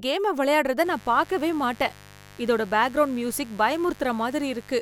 கேமை விளையாடுறதை நான் பார்க்கவே மாட்டேன். இதோட பேக்ரவுண்ட் மியூசிக் பயமுறுத்துற மாதிரி இருக்கு.